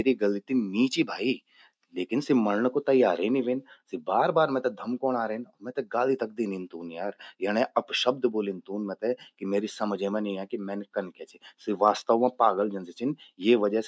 गलति नी चि भाई। लेकिन सि मण्ण कु तैयारे नि व्हेन। सि बार बार मेते धमकौणां रेन, मेते गाली तक दीनिन तून यार। यणये अपशब्द ब्वोलिन तून मेते, कि म्येरि समझे मां नि ए कि मैन कन क्या चि। सि वास्तव मां पागल जन सि छिन। ये वजह